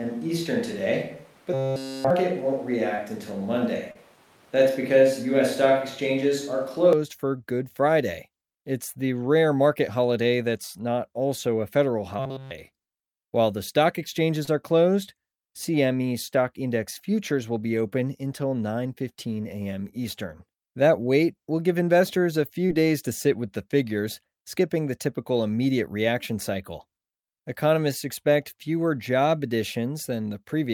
Eastern today, but the stock market won't react until Monday. That's because US stock exchanges are closed for Good Friday. It's the rare market holiday that's not also a federal holiday. While the stock exchanges are closed, CME stock index futures will be open until 9:15 a.m. Eastern. That wait will give investors a few days to sit with the figures, skipping the typical immediate reaction cycle. Economists expect fewer job additions than the previous